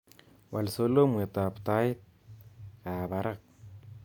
Wal soloiwet ab taitab kaa barak